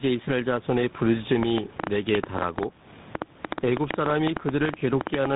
이스라엘 자손의 부르짖음이 내게 달하고 애굽 사람이 그들을 괴롭게 하는